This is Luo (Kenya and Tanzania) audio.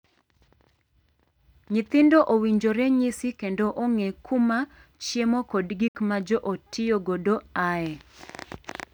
Nyithindo owinjore nyisi kendo ong'ee kuma chiemo kod gik ma joot tiyo godo aaye.